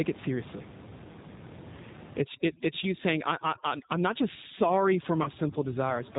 it seriously. It's, it, it's you saying, I, I, I'm not just sorry for my sinful desires, but